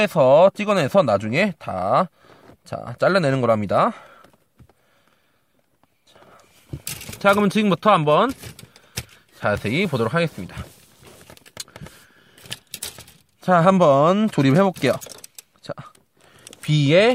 틀에서 찍어내서 나중에 다 자, 잘라내는 거랍니다. 자, 그러면 지금부터 한번 자세히 보도록 하겠습니다. 자, 한번 조립해 볼게요. 자, B에